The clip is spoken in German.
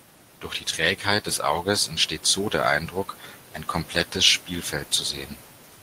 Durch die Trägheit des Auges entsteht so der Eindruck ein komplettes Spielfeld zu sehen.